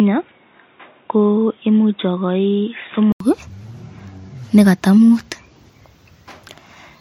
Kenya, ko imuch akachi somok nekata Mut